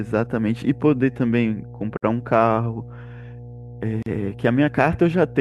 exatamente. E poder também comprar um carro É, que a minha carta eu já